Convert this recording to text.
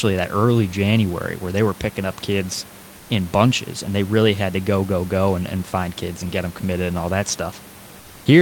that early January where they were picking up kids in bunches and they really had to go, go, go and, and find kids and get them committed and all that stuff. Here,